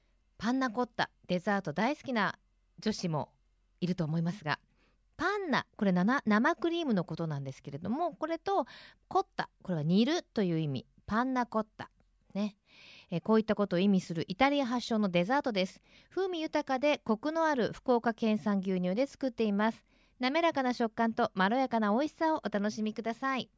パンナコッタデザート大好きな女子もいると思いますがパンナこれ生クリームのことなんですけれどもこれとコッタこれは煮るという意味パンナコッタね、えこういったことを意味するイタリア発祥のデザートです風味豊かでコクのある福岡県産牛乳で作っています滑らかな食感とまろやかな美味しさをお楽しみください